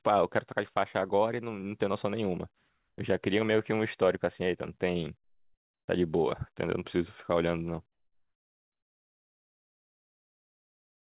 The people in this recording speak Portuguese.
tipo, ah, eu quero trocar de faixa agora e não, não tenho noção nenhuma. Eu já queria meio que um histórico, assim, eita, não tem, tá de boa, entendeu? Não preciso ficar olhando, não.